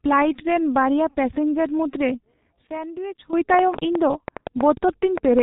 flight ᱨᱮᱱ ᱵᱟᱨᱭᱟ passenger ᱢᱩᱫᱽᱨᱮ ᱥᱭᱟᱱᱰᱣᱭᱤᱪ ᱦᱩᱭ ᱛᱟᱭᱚᱢ ᱤᱧᱫᱚ ᱵᱚᱛᱚᱨᱛᱤᱧ ᱯᱮᱨᱮᱡ